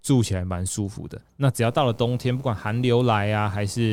住起来蛮舒服的？那只要到了冬天，不管寒流来啊，还是